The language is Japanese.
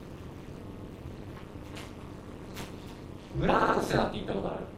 グランセナって言ったことある